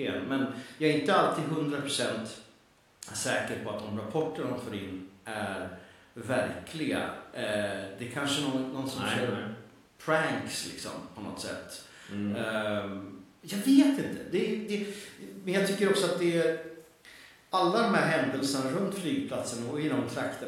men jag är inte alltid 100% säker på att de rapporter de får in är verkliga. Eh, det är kanske någon, någon som nej, kör nej. pranks liksom på något sätt. Mm. Eh, jag vet inte. Det, det, men jag tycker också att det är alla de här händelserna runt flygplatsen och inom trakterna.